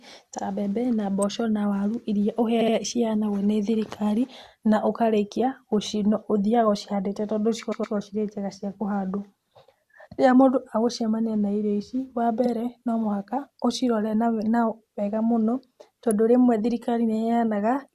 ta mbembe na mboco na waru iria ciheanagwo nĩ thirikari, na ũthiaga ũcihandĩte tondũ ikoragwo cirĩ njega cia kũhandwo. Rĩrĩa mũndũ agũcemania na irio ici wa mbere, no mũhaka ũcirore wega mũno tondũ rĩmwe thirikari nĩ ĩheanaga,